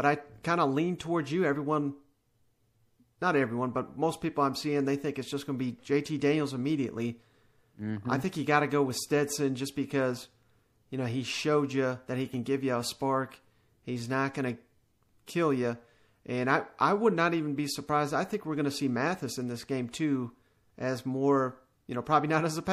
I kind of lean towards you. Everyone, not everyone, but most people I'm seeing, they think it's just going to be JT Daniels immediately. Mm-hmm. I think you got to go with Stetson just because, you know, he showed you that he can give you a spark. He's not going to kill you. And I, I would not even be surprised. I think we're going to see Mathis in this game too, as more, you know, probably not as a